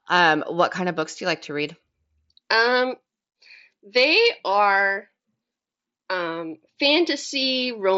Um, what kind of books do you like to read? Um, they are um, fantasy,